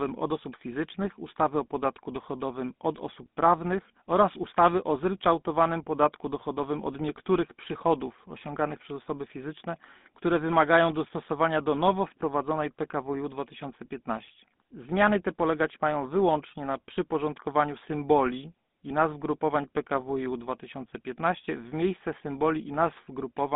od osób fizycznych, ustawy o podatku dochodowym od osób prawnych oraz ustawy o zryczałtowanym podatku dochodowym od niektórych przychodów osiąganych przez osoby fizyczne, które wymagają dostosowania do nowo wprowadzonej PKWU 2015. Zmiany te polegać mają wyłącznie na przyporządkowaniu symboli i nazw grupowań PKWU 2015 w miejsce symboli i nazw grupowań